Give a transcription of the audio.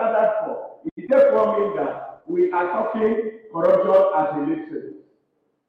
catered for, it therefore means that we are talking corruption as a lip